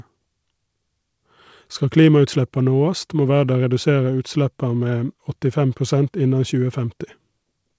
Skal klimautsleppa nåast, må verda redusera utsleppa med 85 prosent innan 2050.